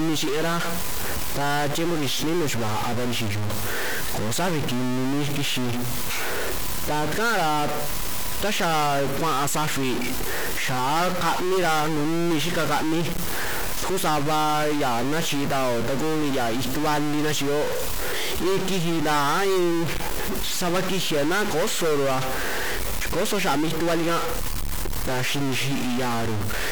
kini chiñara, ta tiempo kixi chininu va'ava nixiyo, koo safi kini ni kixi ta takaa ra taxaa kua safi xia ka'ani ra nunii xika ka'ani, tuku sava ya naa chiitao ta ku ya itu'u vali na chiiyo i'in kiji ntaa a i'in sava kijia na koosoru ra, xi koso xiaa mi itu'u valika ta xinixi'i yaru.